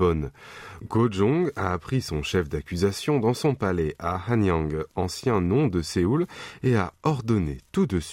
nippone. Gojong a appris son chef d'accusation dans son palais à Hanyang, ancien nom de Séoul, et a ordonné tout de